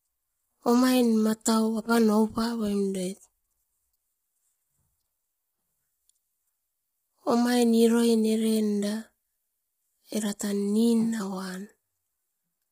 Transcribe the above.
Omain matau apan oupavoim doit, omoain iroin eren da era tan ninauan